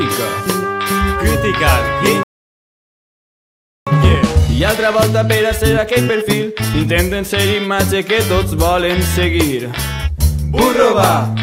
Criticar, crítica altra volta per a ser aquell perfil intenten ser imatge que tots volen seguir. Burro va,